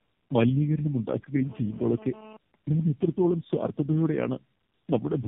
മലിനീകരണം ഉണ്ടാക്കുകയും ചെയ്യുമ്പോളൊക്കെ നാം എത്രത്തോളം സ്വാർത്ഥതയോടെ ആണ് നമ്മുടെ